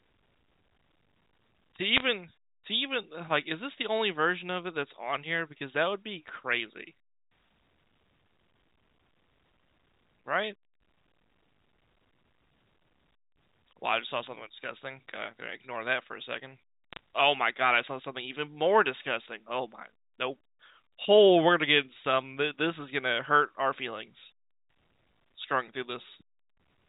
To even to even like, is this the only version of it that's on here? Because that would be crazy, right? Well, I just saw something disgusting. Gotta, gotta ignore that for a second. Oh my God, I saw something even more disgusting. Oh my, nope. Oh, we're gonna get some. This is gonna hurt our feelings. scrolling through this.